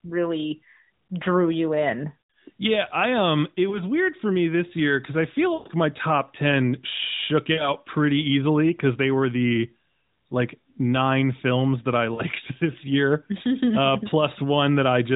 really drew you in. Yeah, I um it was weird for me this year cuz I feel like my top 10 shook out pretty easily cuz they were the like nine films that I liked this year, uh, plus one that I